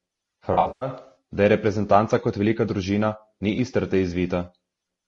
Fraza, da je reprezentanca kot velika družina, ni iz trte izvita.